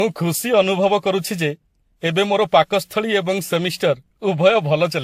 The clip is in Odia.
ଖୁସି ଅନୁଭବ କରୁଛି ଯେ ଏବେ ମୋର ପାକସ୍ଥଳୀ ଏବଂ ସେମିଷ୍ଟର ଉଭୟ ଭଲ